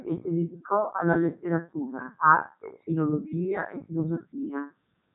e si dedicò alla letteratura, arte, filologia e filosofia.